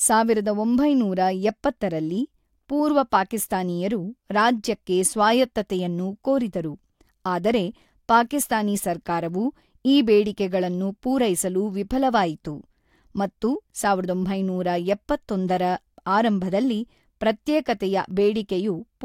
ಸಾವಿರದ ಒಂಬೈನೂರ ಎಪ್ಪತ್ತರಲ್ಲಿ, ಪೂರ್ವ ಪಾಕಿಸ್ತಾನೀಯರು ರಾಜ್ಯಕ್ಕೆ ಸ್ವಾಯತ್ತತೆಯನ್ನು ಕೋರಿದರು, ಆದರೆ ಪಾಕಿಸ್ತಾನಿ ಸರ್ಕಾರವು ಈ ಬೇಡಿಕೆಗಳನ್ನು ಪೂರೈಸಲು ವಿಫಲವಾಯಿತು ಮತ್ತು ಸಾವಿರದ ಒಂಬೈನೂರ ಎಪ್ಪತ್ತೊಂದರ ಆರಂಭದಲ್ಲಿ ಪ್ರತ್ಯೇಕತೆಯ ಬೇಡಿಕೆಯು